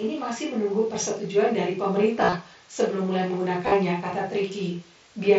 ini masih menunggu persetujuan dari pemerintah sebelum mulai menggunakannya, kata Triki. Biaya